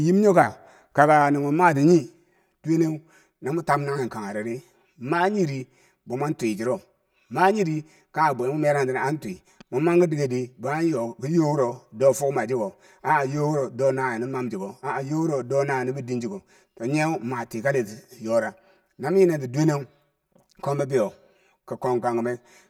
nyim nyo ka? kakaa na mwa mati nyi? duweneu na me tamnanghen kanghe rori ma- nyiri bomwan twii chiro maa- nyiri kanghe bwe mo merang tenneu an twii mo man kidiker di bohan yo ki yo wuro, do fukma chugo ha- ha yo wuro do nawenin mab chugo ha- ha yo woro do nawenin bidin chugo cho- nyeu ma tikaliti nyora na mayinenti duweneu kom bibibyo kokom kanhemek